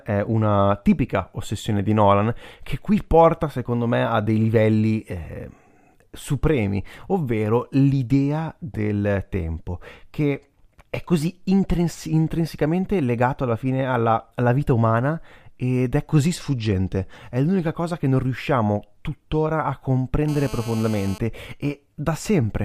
è una tipica ossessione di Nolan, che qui porta secondo me a dei livelli... Eh, supremi, ovvero l'idea del tempo, che è così intrins- intrinsecamente legato alla fine alla, alla vita umana ed è così sfuggente, è l'unica cosa che non riusciamo tuttora a comprendere profondamente e da sempre